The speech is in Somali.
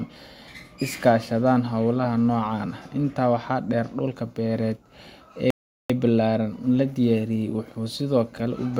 iska kaashadaan hawlaha noocan ah. Intaa waxaa dheer, dhul beereedkan la diyaariyey wuxuu sidoo kale u